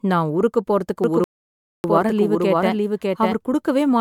நான் ஊருக்கு போறதுக்கு ஒரு வாரம் லீவு கேட்டேன் அவர் கொடுக்கவே